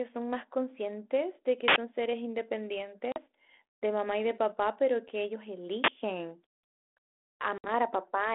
son más conscientes de que son seres independientes de mamá y de papá, pero que ellos eligen amar a papá,